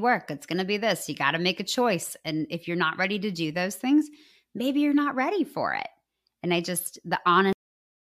work. It's going to be this. You got to make a choice. And if you're not ready to do those things, maybe you're not ready for it. And I just, the honesty